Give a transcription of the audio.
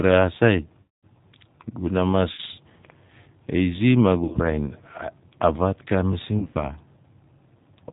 rexaas saait guna maas aizi maa guna raain, a vaat ka masing faa